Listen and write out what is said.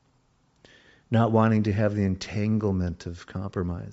not wanting to have the entanglement of compromise.